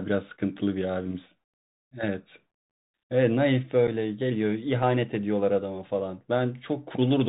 biraz sıkıntılı bir abimiz. Evet. Evet, naif böyle geliyor. ihanet ediyorlar adama falan. Ben çok kurulurdum